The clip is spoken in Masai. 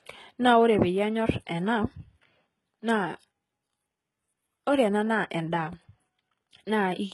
naa ore peyie anyor ena naa ore ena naa endaa naa